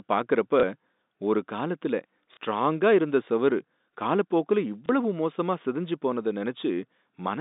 பாக்கறப்ப, ஒரு காலத்துல ஸ்ட்ராங்கா இருந்த செவுரு காலப்போக்குல இவ்வளவு மோசமா சிதைஞ்சு போனத நெனச்சு